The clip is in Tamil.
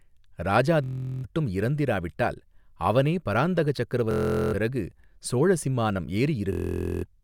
இராஜாதித்யன் மட்டும் இறந்திராவிட்டால் அவனே பராந்தக சக்கரவர்த்திக்குப் பிறகு சோழ சிம்மானம் ஏறியிருக்க